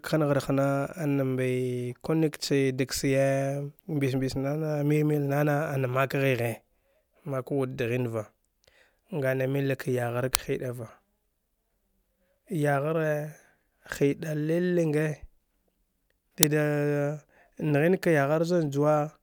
khanghar hna anabee kunnik chee dak siye mvis-mbis nan mil-mil- nana ana mak ghighe mak wud dhinva ngana milik ka yaghar khiɗava yaghare hida lilinge ɗiɗa nghinka yaghar zanjuwa